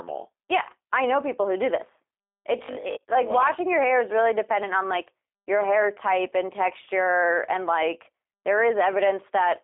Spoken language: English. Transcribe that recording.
normal. Yeah, I know people who do this. It just it, like wow. washing your hair is really dependent on like your hair type and texture, and like there is evidence that